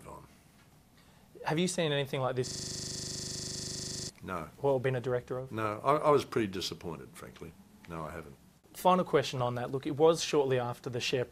on. Have you seen anything like this No. Or been a director of? No. I, I was pretty disappointed, frankly. No, I haven't. Final question on that. Look, it was shortly after the share